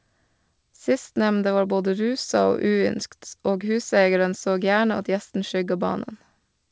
Sistnemnde var både rusa og uynskt, og huseigaren såg gjerne at gjesten skygga banen.